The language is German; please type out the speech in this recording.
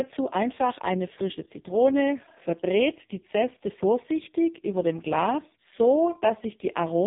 dazu einfach eine frische Zitrone, verdreht die Zeste vorsichtig über dem Glas, so dass sich die Aromen